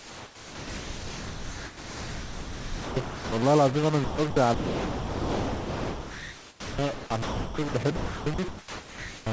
يا دكتور والله العظيم انا مش قصدي على اقول ان انا بعلمك ولا حاجه احنا عاملين شغل حلو في البروجكت يعني